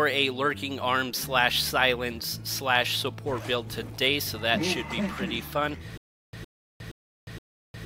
a lurking arm slash silence slash support build today, so that should be pretty fun.